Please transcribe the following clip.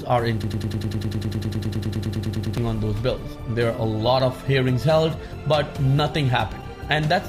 are in on those bills. There are a lot of hearings held, but nothing happened. And that's